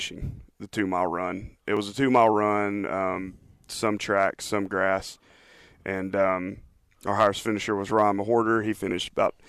finishing the two mile run. It was a two mile run, um, some track, some grass, and um, our highest finisher was Ryan Mahorder. He finished about